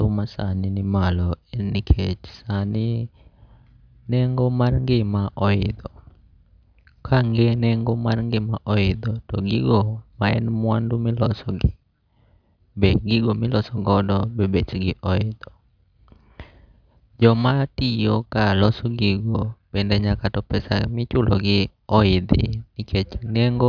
masani nimalo en ni nikech sani nengo' mar ngima oidho, ka ne nengo mar ngi'ma oitho to gigo ma en mwandu milosogi be gigo mi iloso godo be bechgi oidho, jomatiyo ka loso gigo bende nyaka to pesa michulogi oithi, nikech nengo